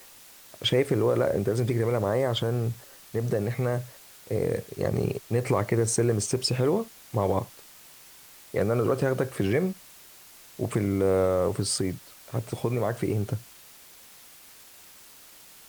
شايف اللي هو لا انت لازم تيجي تعملها معايا عشان نبدا ان احنا آه، يعني نطلع كده السلم ستيبس حلوه مع بعض يعني انا دلوقتي هاخدك في الجيم وفي ال- آه، وفي الصيد هتاخدني معاك في ايه انت